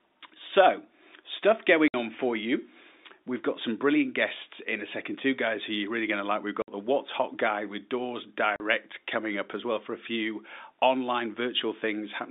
So, stuff going on for you. We've got some brilliant guests in a second, two guys who you're really going to like. We've got the What's Hot guy with Doors Direct coming up as well for a few online virtual things happening